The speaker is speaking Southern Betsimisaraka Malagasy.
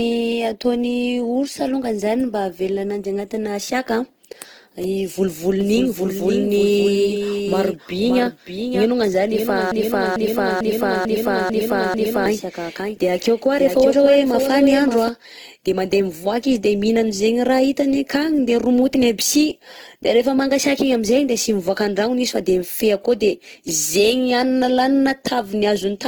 Ny ataony ours alongany zany mba avelognanjy agnaty hasiaka an: i volovolony igny, volovolony maro by igny igny alongany zany efa akagny, de akeo koà rehefa mafana andro an de mandeha mivoaka izy de mihinana zegny raha hitany akagny de romotiny aby sy de rehefa mangatsiaka igny aminjegny de tsy mivoaka andragnony izy fa de mifehy akao de zegny hanina laniny na taviny azony